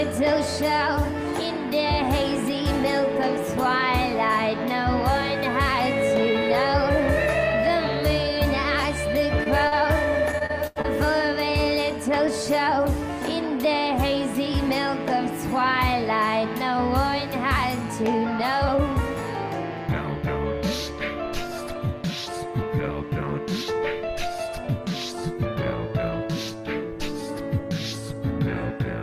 one had to know. Angel,